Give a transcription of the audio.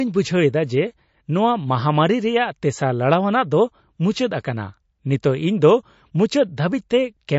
ᱵᱩᱡᱷ ᱮᱫᱟ ᱡᱮ ᱱᱚᱣᱟ ᱢᱟᱦᱟᱢᱟᱹᱨᱤ ᱨᱮᱭᱟᱜ ᱛᱮᱥᱟᱨ ᱞᱟᱲᱟᱣᱟᱱᱟᱜ ᱫᱚ ᱢᱩᱪᱟᱹᱫ ᱟᱠᱟᱱᱟ ᱾ ᱱᱤᱛᱚᱜ ᱤᱧ ᱫᱚ ᱢᱩᱪᱟᱹᱫ ᱫᱷᱟᱹᱵᱤᱡᱛᱮ